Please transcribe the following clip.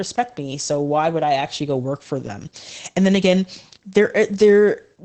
respect me, so why would I actually go work for them? And then again, there there